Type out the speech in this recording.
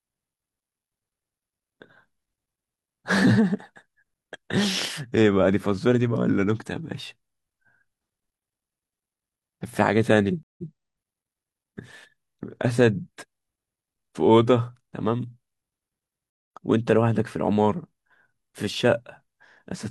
ايه بقى دي فزوره دي بقى ولا نكته يا باشا في حاجه تانية اسد في اوضه تمام وانت لوحدك في العماره في الشقه اسد